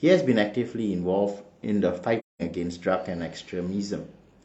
he has been actively involved in the fight against drugs and extremism